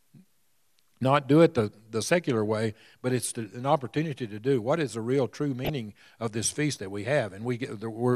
not do it the, the secular way, but it's to, an opportunity to do what is the real true meaning of this feast that we have, and we get, we're,